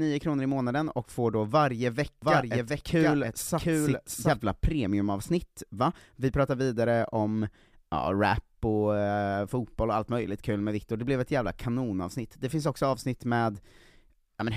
kronor i månaden och får då varje vecka ett kul, satsigt jävla premiumavsnitt, va? Vi pratar vidare om ja, rap och eh, fotboll och allt möjligt kul med Viktor. Det blev ett jävla kanonavsnitt. Det finns också avsnitt med ja, men